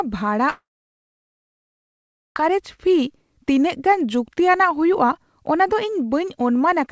ᱵᱷᱟᱲᱟ brokerage fee ᱛᱤᱱᱟᱹᱜ ᱜᱟᱱ ᱡᱩᱠᱛᱤ ᱟᱱᱟᱜ ᱦᱩᱭᱩᱜᱼᱟ ᱚᱱᱟᱫᱚ ᱤᱧ ᱵᱟᱹᱧ ᱚᱱᱢᱟᱱ